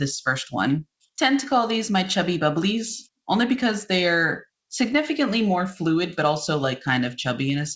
this first one. Tend to call these my chubby bubblies, only because they're significantly more fluid, but also like kind of chubby in a